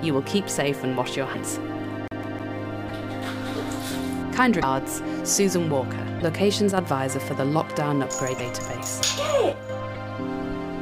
you will keep safe and wash your hands. Kind regards, Susan Walker, Locations Advisor for the Lockdown Upgrade Database.